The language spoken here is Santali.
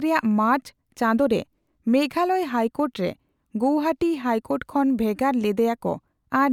ᱨᱮᱭᱟᱜ ᱢᱟᱨᱪ ᱪᱟᱸᱫᱚ ᱨᱮ, ᱢᱮᱜᱷᱟᱞᱚᱭ ᱦᱟᱭᱠᱳᱨᱴ ᱨᱮ ᱜᱳᱣᱦᱟᱹᱴᱤ ᱦᱟᱭᱠᱳᱴ ᱠᱷᱚᱱ ᱵᱷᱮᱜᱟᱨ ᱞᱮᱫᱮᱭᱟᱠᱚ ᱟᱨ